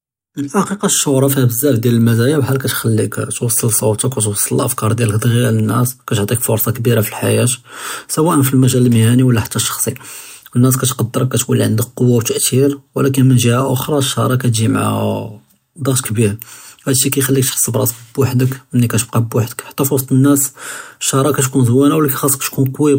פִּלְחַקִיקָה אֶלְשְהְרַה פִּיהָ בְּזַאף דִּיַאל אֶלְמַזַאיָא, בְּחַל כַּאתְחַלִّيك תּוֹסַל סְוּתְּך וְתּוֹסַל אֶלְאַפְקָּאר דִּיַאלְך דְּגִ'יַא לֶנָּאס וְכַאתְעַטִּיך פְּרְסָה כְּבִּירָה פִּלְחַיַאת, סִוָּא פִּלְמַגָ'אל אֶלְמִהְנִי וְלָא חַתִּי אֶלְשָּׁחְصִי וְאֶלְנָּאס כַּאתְקַדְּרְך כַּאתְכּוּן עַנְדַכ כּוּוַּה וְתַּאְתִּיר, וְלָקִין מִן גַּנְבּ אַחַר אֶלְשְהְרַה כַּאתְגִ'י מַעַ דַּغْط כְּבִּיר הַאד שִי כַּאיְחַלִّيك תְּחַס בְּרַאסְּך בְּוַחְדְּך, אֲנַא כַּאתְבְּקַא בְּוַחְדְּך חַתִּי פִּוְסְטּ אֶלְנָּאס. אֶלְשְהְרַה כַּאתְכּוּן זוּיְנָה וְלָקִין חַאסְּך תְּכוּן קוֹוִי